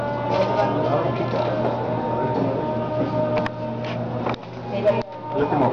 último